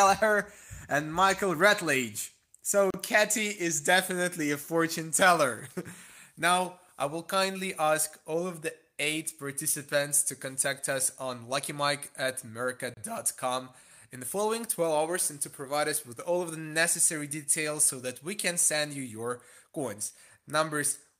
Gallagher, and Michael Ratledge. So Katie is definitely a fortune teller. now, I will kindly ask all of the eight participants to contact us on luckymike at murka.com in the following 12 hours and to provide us with all of the necessary details so that we can send you your coins. Numbers